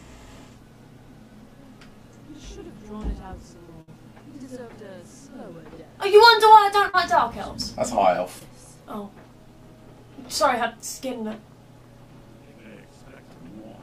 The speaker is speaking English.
Sorry, I had expect more.